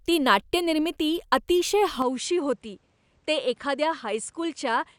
ती नाट्यनिर्मिती अतिशय हौशी होती. ते एखाद्या हायस्कूलच्या